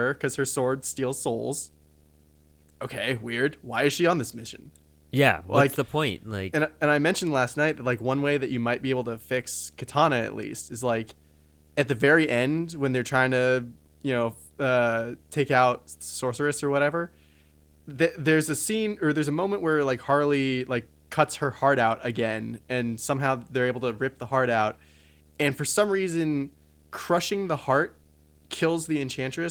because her sword steals souls. Okay, weird. Why is she on this mission? Yeah, what's like, the point? Like, and and I mentioned last night that like one way that you might be able to fix Katana at least is like at the very end when they're trying to you know uh take out sorceress or whatever. Th- there's a scene or there's a moment where like Harley like cuts her heart out again, and somehow they're able to rip the heart out and for some reason, crushing the heart kills the enchantress